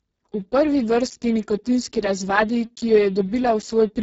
V prvi vrsti nikotinski razvadi, ki jo je dobila v svoj